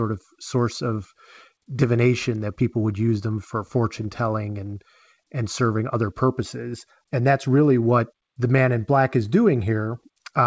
sort of source of divination that people would use them for fortune telling and and serving other purposes. And that's really what the man in black is doing here.